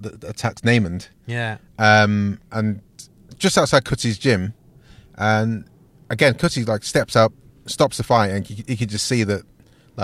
that attacks Namond. Yeah. Um, and just outside Cutty's gym, and again Cutty like steps up, stops the fight, and he, he could just see that like